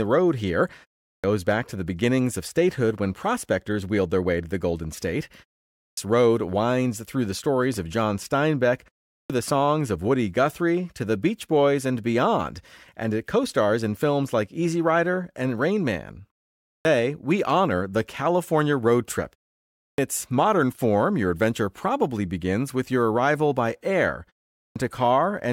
the road here. goes back to the beginnings of statehood when prospectors wheeled their way to the Golden State. This road winds through the stories of John Steinbeck, the songs of Woody Guthrie, to the Beach Boys and beyond, and it co stars in films like Easy Rider and Rain Man. Today, we honor the California road trip. its modern form, your adventure probably begins with your arrival by air. Rent a car, and